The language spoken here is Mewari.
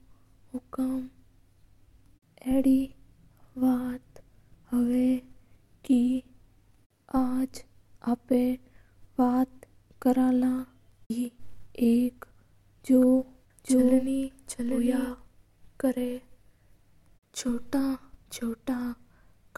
सा हुकूम आपा बात करा का अक छलनी हुया जाकी छोटा छोटा